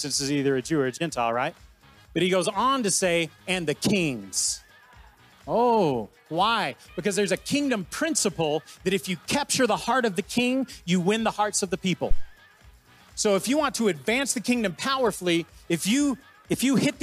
is either a Jew or a Gentile, right? But he goes on to say, and the kings. Oh, why? Because there's a kingdom principle that if you capture the heart of the king, you win the hearts of the people. So if you want to advance the kingdom powerfully, if you if you hit